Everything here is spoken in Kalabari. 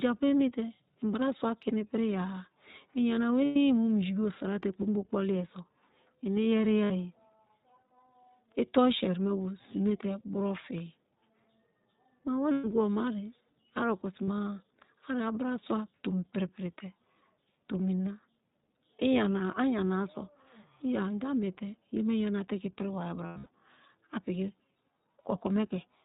japu emi e i brasu kini piri-a iyana wenii mu minji bo sira te gbongbo kpoli so i iyoriya e i toruseri me bo sime te bro fii kuma wamini ingibo ma arį ạ okosimara abrasua tomi piri piri te tomi na a yanaa so iya ị de amiete yeme yana te ke ipiriwaro mọ ạ piki okome kẹ